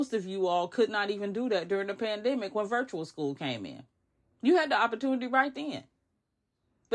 of you all could not even do that during the pandemic when virtual school came in. You had the opportunity right then. But